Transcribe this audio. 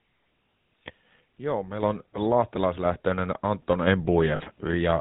Joo, meillä on lahtelaislähtöinen Anton Embujev ja,